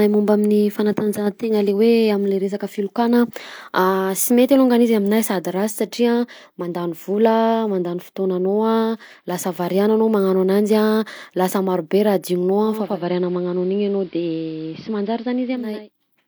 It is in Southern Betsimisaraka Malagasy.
momba amin'ny fanatanjahatena le hoe amle resaka filokana sy mety longany izy aminahy sady rasy satria mandany vola, mandany fotoananao a, lasa viriagna anao magnano ananjy a, lasa maro be raha adinonao fa variagna magnano aniny anao de sy manjary zany izy aminahy.